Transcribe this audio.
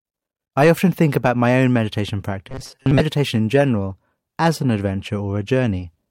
I often think about my own meditation practice and meditation in general as an adventure or a journey.